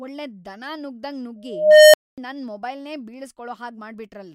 ಒಳ್ಳೆ ದನ ನುಗ್ದಂಗ್‌ ನುಗ್ಗಿ ನನ್‌ ಮೊಬೈಲ್ನೇ ಬೀಳ್ಸ್‌ಕೊಳೋ ಹಾಗ್‌ ಮಾಡ್ಬಿಟ್ರಲ್ರೀ!